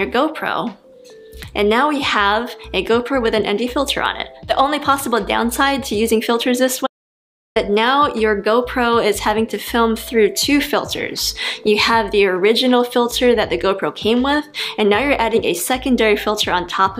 your GoPro. And now we have a GoPro with an ND filter on it. The only possible downside to using filters this that now your GoPro is having to film through two filters. You have the original filter that the GoPro came with, and now you're adding a secondary filter on top